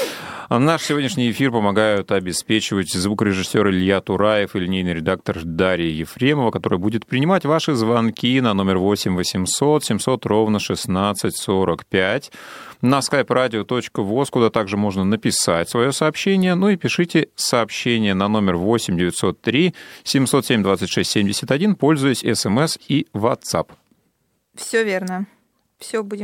А наш сегодняшний эфир помогают обеспечивать звукорежиссер Илья Тураев и линейный редактор Дарья Ефремова, который будет принимать ваши звонки на номер 8 800 700 ровно 1645 на skype-radio.voz, куда также можно написать свое сообщение. Ну и пишите сообщение на номер 8 903 707 26 71, пользуясь смс и WhatsApp. Все верно. Все будем